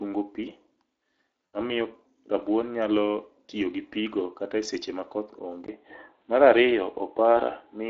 chungo piii, omiyo rabuon nyalo tiyo gii pii go kata e seche ma koth onge. Mar ariyo, opara